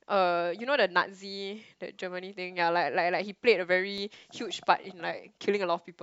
uh you know the Nazi the Germany thing ya like like like he played a very huge part in like killing a lot of people